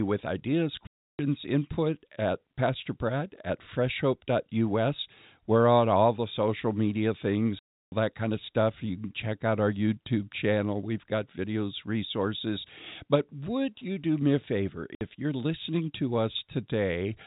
with ideas, questions, input at Pastor Brad at freshhope.us. We're on all the social media things that kind of stuff. You can check out our YouTube channel. We've got videos, resources. But would you do me a favor? If you're listening to us today